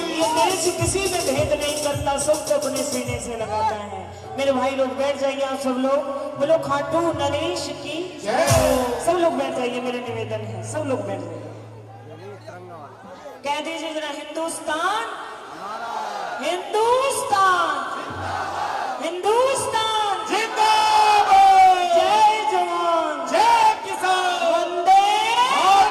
किसी में भेद नहीं करता सबको अपने सीने से लगाता है मेरे भाई लोग बैठ जाइए आप सब लोग बोलो खाटू नरेश की सब लोग बैठ जाइए मेरा निवेदन है सब लोग बैठ जाइए कह दीजिए जरा हिंदुस्तान हिंदुस्तान हिंदुस्तान